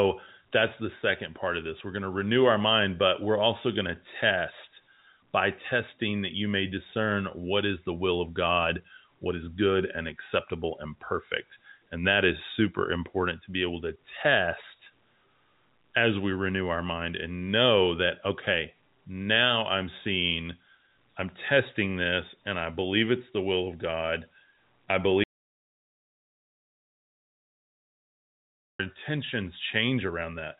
that's the second part of this. We're going to renew our mind, but we're also going to test by testing that you may discern what is the will of God, what is good and acceptable and perfect. And that is super important to be able to test as we renew our mind and know that, okay, now I'm seeing, I'm testing this, and I believe it's the will of God I believe intentions change around that.